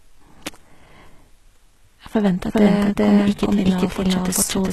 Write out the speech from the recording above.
Jeg forventer at det kommer ikke til å fortsette så